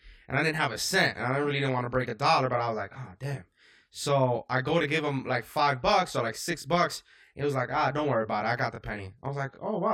And I didn't have a cent, and I really didn't want to break a dollar, but I was like, oh damn. So I go to give him like five bucks or like six bucks. He was like, ah, don't worry about it. I got the penny. I was like, oh wow,